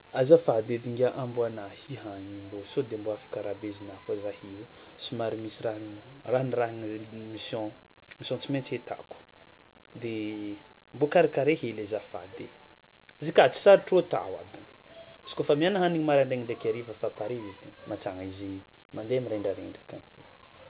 Azafady edy ngiahy amboanahy hanigny mbô sao de mba afaka rabezinà fao za io somary misy raha n- rahan'ny rahan'izy e- mission mission tsy maintsy atako de mbô karakaray hely azafady e! Izy ka tsy sarotro atao aby, izy kaofa amiana hanigny maraindrainy ndraiky hariva fa pare mety mantsagna izy mandeha mirendrarendra akagny foagna.